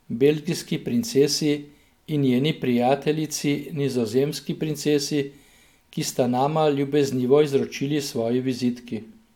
belgijski princesi, in njeni prijateljici, nizozemski princesi, ki sta nama ljubeznivo izročili svoji vizitki.